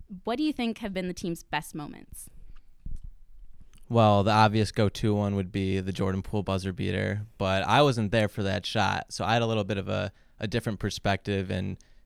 what do you think have been the team's best moments? Well, the obvious go to one would be the Jordan Poole buzzer beater, but I wasn't there for that shot. So I had a little bit of a, a different perspective in